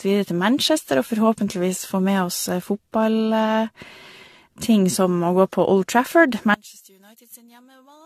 videre til Manchester og forhåpentligvis få med oss fotballting som å gå på Old Trafford, Manchester United sin hjemmebane.